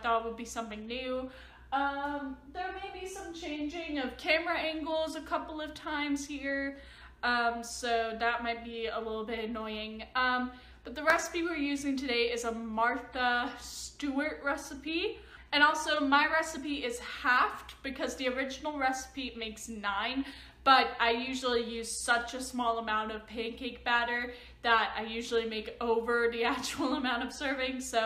thought it would be something new. Um, there may be some changing of camera angles a couple of times here. Um, so that might be a little bit annoying. Um, but the recipe we're using today is a Martha Stewart recipe. And also my recipe is halved because the original recipe makes nine, but I usually use such a small amount of pancake batter that I usually make over the actual amount of servings. So